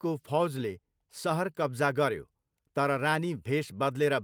फौजले सहर कब्जा गऱ्यो तर रानी भेष बदलेर